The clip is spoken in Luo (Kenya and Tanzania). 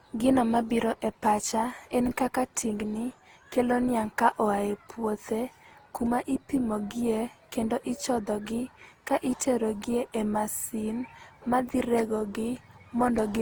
Gino mabiro e pacha en kaka tingni kelo niang' ka ohae puothe, kuma ipimogie kendo ichodho gi ka itero gi e masin ma dhi regogi mondo